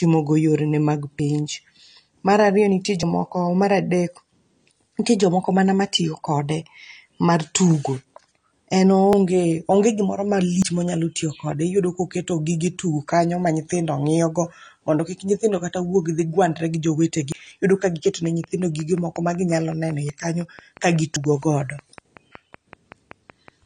totimogo yorene mag penj. Marariyo nitie jomoko, maradek, nitie jomoko mana matiyo kode mar tugo. En oonge, onge gimoro malich monyalo tiyo kode. Iyudo koketo gige tugo kanyo ma nyithindo ng'iyo go, mondo kik nyithindo kata wuog dhi gwandre gi jowetegi. Iyudo ka giketo ne nyithindo gige moko ma ginyalo neno e iye kanyo ka gitugo godo.